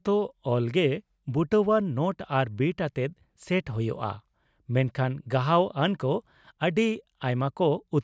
ᱡᱚᱛᱚ ᱚᱞᱜᱮ ᱵᱩᱴᱟᱹᱣᱟᱱ ᱱᱳᱴ ᱟᱨ ᱵᱤᱴ ᱟᱛᱮᱫ ᱥᱮᱴ ᱦᱳᱭᱳᱜᱼᱟ, ᱢᱮᱱᱠᱷᱟᱱ ᱜᱟᱦᱟᱣ ᱟᱱᱠᱚ ᱟᱹᱰᱤ ᱟᱭᱢᱟᱠᱚ